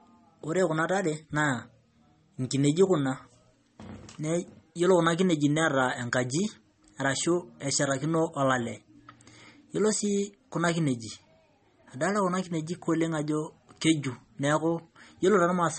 ore kunatare naa inkineji kuna. Yiolo kuna kineji neeta enkaji arashu eshetakino olale. Yiolo sii kuna kinji, adolita kuna kineji oleng ajo keju nekau ore toormaassi